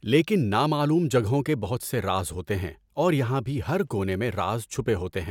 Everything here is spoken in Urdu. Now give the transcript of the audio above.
لیکن نامعلوم جگہوں کے بہت سے راز ہوتے ہیں اور یہاں بھی ہر کونے میں راز چھپے ہوتے